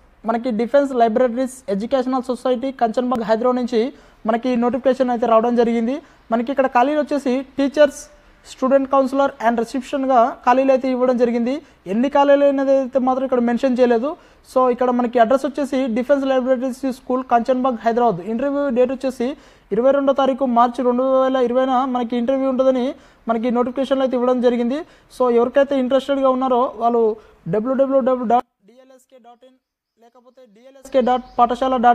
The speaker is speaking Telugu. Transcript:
మనకి defence libraries educational society Kanchanbagh Hyderabad నుంచి మనకి నోటిఫికేషన్ అయితే రావడం జరిగింది మనకి ఇక్కడ ఖాళీలు వచ్చేసి టీచర్స్ స్టూడెంట్ కౌన్సిలర్ అండ్ రిసెప్షన్గా ఖాళీలు అయితే ఇవ్వడం జరిగింది ఎన్ని ఖాళీలు అయినది అయితే మాత్రం ఇక్కడ మెన్షన్ చేయలేదు సో ఇక్కడ మనకి అడ్రస్ వచ్చేసి defence libraries school Kanchanbagh Hyderabad interview date వచ్చేసి ఇరవై రెండో తారీఖు మార్చి రెండు వేల ఇరవైన మనకి ఇంటర్వ్యూ ఉంటుందని మనకి నోటిఫికేషన్లు అయితే ఇవ్వడం జరిగింది సో ఎవరికైతే ఇంట్రెస్టెడ్గా ఉన్నారో వాళ్ళు WWW dot DLSK dot in లేకపోతే డిఎల్ఎస్కే డాట్ పాఠశాల డాట్